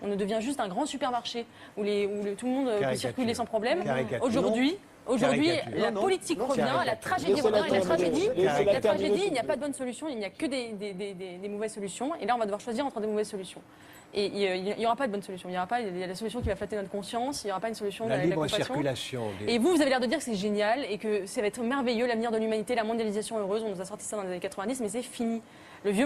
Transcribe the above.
on ne devient juste un grand supermarché où, tout le monde peut circuler sans problème. Aujourd'hui, Aujourd'hui, la politique revient, la tragédie revient, et la tragédie, la tragédie il n'y a pas de bonne solution, il n'y a que des, mauvaises solutions, et là on va devoir choisir entre des mauvaises solutions. Et il n'y aura pas de bonne solution, il n'y aura pas y a la solution qui va flatter notre conscience, il n'y aura pas une solution la, libre circulation. Et vous, vous avez l'air de dire que c'est génial et que ça va être merveilleux l'avenir de l'humanité, la mondialisation heureuse, on nous a sorti ça dans les années 90, mais c'est fini. Le vieux